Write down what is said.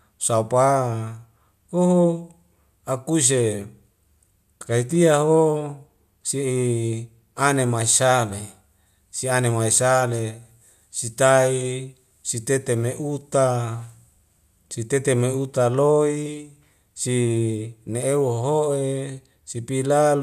sauupa oho akuiise kaitia ho si'i ane ma'isale si ane ma'isale sitai sitete meuta sitete me uta loi si ne'eu wo hoho'e sipilalu